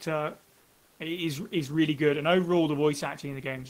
actor is is really good. And overall, the voice acting in the game is